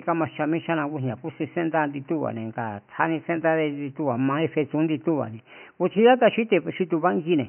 kámajcha míéjchána ngújña̱ kúsin séndá indi túba̱ne̱ ngaa̱ tsjáni séndádé kjindi túba̱ kua̱ majín fetsun índi túba̱ne̱, ku̱ tjin yáka xi íte̱, xitu̱ bangine̱,